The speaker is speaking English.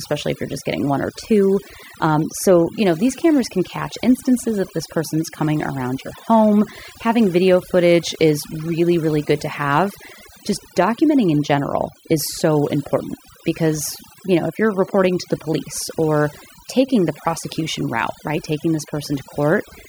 especially if you're just getting one or two. Um, so, you know, these cameras can catch instances if this person's coming around your home. Having video footage is really, really good to have. Just documenting in general is so important because, you know, if you're reporting to the police or taking the prosecution route, right? Taking this person to court.